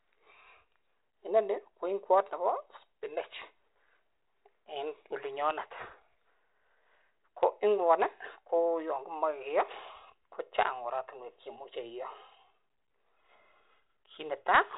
Inoni ko ingwot nebo spinach en olinyonetKo ingwoni yon kimoche kiyoo, kochang oratinwek cheimuche iyoo. Kit netai